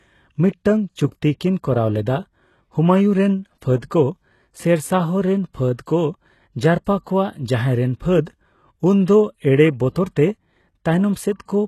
ᱢᱤᱫᱴᱟᱝ ᱪᱩᱠᱛᱤ ᱠᱤᱱ ᱠᱚᱨᱟᱣ ᱞᱮᱫᱟ ᱾ ᱦᱩᱢᱟᱭᱩᱱ ᱨᱮᱱ ᱯᱷᱟᱹᱫᱽ ᱠᱚ ᱥᱮᱨᱥᱟᱦᱚ ᱨᱮᱱ ᱯᱷᱟᱹᱫᱽ ᱠᱚ ᱡᱟᱨᱯᱟ ᱠᱚᱣᱟ, ᱡᱟᱦᱟᱭ ᱨᱮᱱ ᱯᱷᱟᱹᱫᱽ ᱩᱱᱫᱚ ᱮᱲᱮ ᱵᱚᱛᱚᱨᱛᱮ ᱛᱟᱭᱱᱚᱢᱥᱮᱫ ᱠᱚ